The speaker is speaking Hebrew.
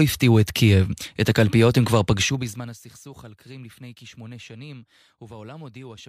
הפתיעו את קייב. את הקלפיות הם כבר פגשו בזמן הסכסוך על קרים לפני כשמונה שנים, ובעולם הודיעו